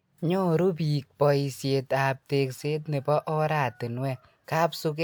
Nyoru biik boishet ab tekset nebo oratinwek, kapsuket